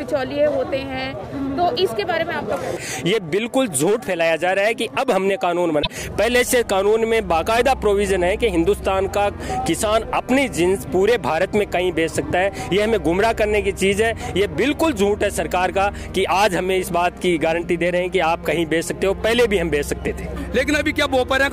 बिचौलिए होते हैं तो इसके बारे में आपका ये बिल्कुल झूठ फैलाया जा रहा है कि अब हमने कानून पहले से कानून में बाकायदा प्रोविज़न है कि हिंदुस्तान का किसान अपनी जींस पूरे भारत में कहीं बेच सकता है ये हमें गुमराह करने की चीज़ है ये बिल्कुल झूठ है सरकार का कि आज हमें इस बात की गारंटी दे रहे हैं कि आप कहीं बेच सकते हो पहले भी हम बेच सकते थे लेकिन अभी क्या वो बोपारियों